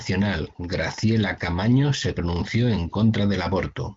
nacional Graciela Camaño se pronunció en contra del aborto.